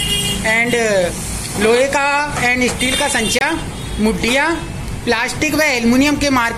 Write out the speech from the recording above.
and uh, लोहे का and steel का संचा मुड्डिया प्लास्टिक व एल्युमिनियम के मार